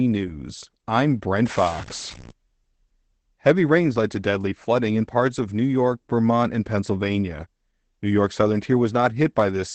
News. I'm Brent Fox. Heavy rains led to deadly flooding in parts of New York, Vermont, and Pennsylvania. New York's southern tier was not hit by this